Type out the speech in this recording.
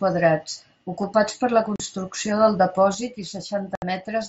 quadrats, ocupats per la construcció del depòsit i seixanta metres